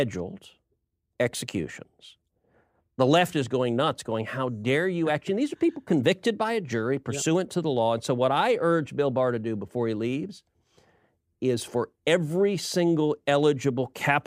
scheduled executions the left is going nuts, going, How dare you action? These are people convicted by a jury pursuant yep. to the law. And so, what I urge Bill Barr to do before he leaves is for every single eligible capital